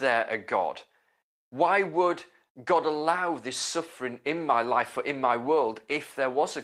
there a God? Why would God allow this suffering in my life or in my world if there was a